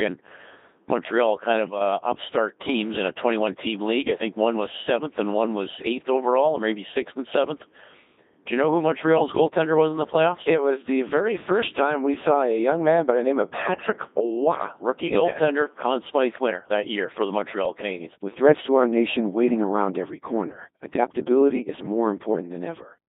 and Montreal kind of uh, upstart teams in a 21 team league. I think one was seventh and one was eighth overall, or maybe sixth and seventh. Do you know who Montreal's goaltender was in the playoffs? It was the very first time we saw a young man by the name of Patrick Roy. Rookie goaltender, Conn Smythe winner that year for the Montreal Canadiens. With threats to our nation waiting around every corner, adaptability is more important than ever.